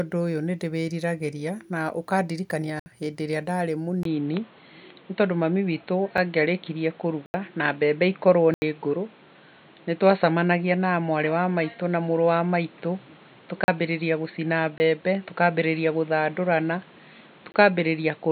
ũndũ ũyũ nĩ ndĩwĩriragĩria na ũkandiriirkania hĩndĩ ĩria ndarĩ mũnini, nĩtondũ mami witũ angĩarĩkirie kũruga na mbembe ikorwo nĩ ngũrũ, nĩtwacemanagia na a mwarĩ wa maitũ na mũrũ wa maitũ, tũkambĩrĩria gũcina mbembe, tũkambĩrĩria gũthandũrana, tũkambĩrĩria